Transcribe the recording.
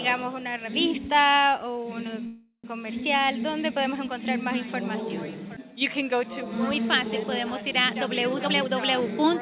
digamos, una revista o un comercial? ¿Dónde podemos encontrar más información? Muy fácil, podemos ir a www.worldvision.ca.